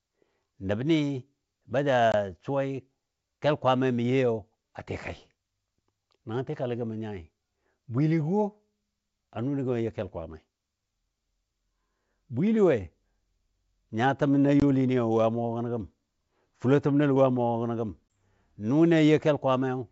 nəbni baja suwai kel Kwaammai mə youi, a tikai. Nəngɔ mə nyai tikali bwiligɔwo nʊni gəm you kel Kwaamai, bwili we? Nyatəm na youlini wo a mʊgɔ gənɔ gəm, fulotəm nəl lɔ wo a mʊgɔ gənɔ gəm. nʊnɨ a you kel kwaammai